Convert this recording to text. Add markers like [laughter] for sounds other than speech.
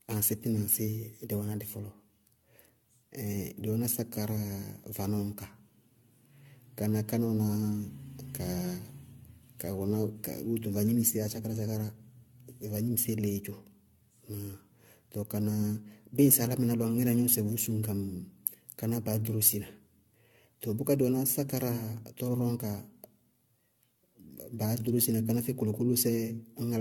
aŋsí tí na aŋsíí dɩ wɛná dɩ fɔlɔɔ? [hesitation] dɩ wɛná sákaráa vanɔɔ ñka. Káná káná wɛná ká-ká wɛná- ká vagnimiséé yá sákárá-sákárá vagnimiséé lɩɩdzʋ na tɔɔ káná bíɩ ŋsɩ álámɩná lɔ ŋ ŋírɛ gnɔñsɛ vʋ suŋgaŋ, kánáá baá ɖorosi na tɔɔ bʋká dɩ wɛná sákaráa tɔrɔrɔñka baá ɖorosi na káná fɛ kolokoto sɛ, ñŋsɩ